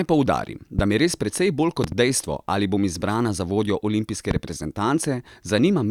poudarim, da me res precej bolj kot dejstvo, ali bom izbrana za vodjo olimpijske reprezentance, zanima